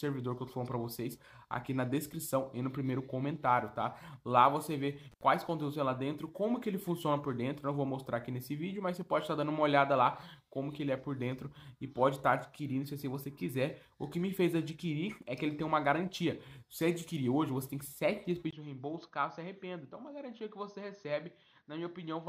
servidor que eu tô falando para vocês aqui na descrição e no primeiro comentário, tá? Lá você vê quais conteúdos tem lá dentro, como que ele funciona por dentro, não vou mostrar aqui nesse vídeo, mas você pode estar tá dando uma olhada lá como que ele é por dentro e pode estar tá adquirindo se assim você quiser. O que me fez adquirir é que ele tem uma garantia. Se você adquirir hoje, você tem 7 dias de reembolso caso se arrependa. Então é uma garantia que você recebe, na minha opinião,